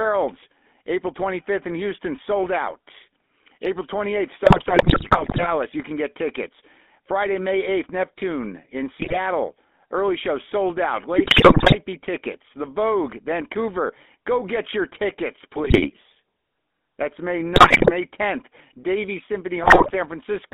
Fitzgerald's, April 25th in Houston, sold out. April 28th, Southside Music Hall, Dallas, you can get tickets. Friday, May 8th, Neptune in Seattle. Early show sold out. Late show might be tickets. The Vogue, Vancouver. Go get your tickets, please. That's May 9th, May 10th, Davies Symphony Hall in San Francisco.